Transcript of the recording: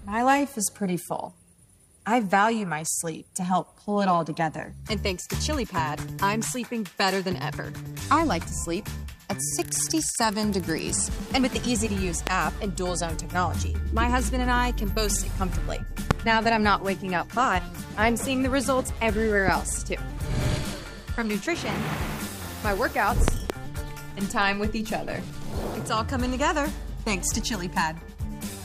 My life is pretty full. I value my sleep to help pull it all together. And thanks to Chilipad, I'm sleeping better than ever. I like to sleep at 67 degrees. And with the easy-to-use app and dual zone technology, my husband and I can both sleep comfortably. Now that I'm not waking up hot, I'm seeing the results everywhere else too. From nutrition, my workouts, and time with each other. It's all coming together thanks to Chilipad.